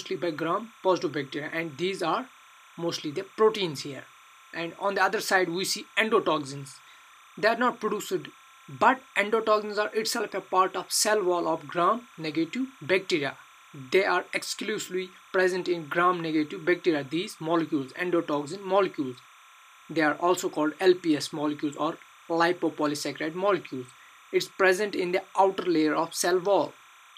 by gram positive bacteria and these are mostly the proteins here and on the other side we see endotoxins they are not produced but endotoxins are itself a part of cell wall of gram negative bacteria they are exclusively present in gram negative bacteria these molecules endotoxin molecules they are also called lps molecules or lipopolysaccharide molecules it's present in the outer layer of cell wall